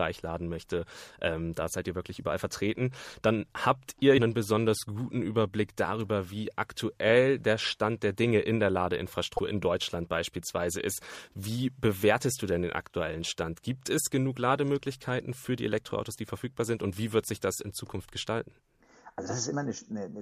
Bereich laden möchte, ähm, da seid ihr wirklich überall vertreten. Dann habt ihr einen besonders guten Überblick darüber, wie aktuell der Stand der Dinge in der Ladeinfrastruktur in Deutschland beispielsweise ist. Wie bewertest du denn den aktuellen Stand? Gibt es genug Lademöglichkeiten für die Elektroautos, die verfügbar sind und wie wird sich das in Zukunft gestalten? Also das ist immer eine, eine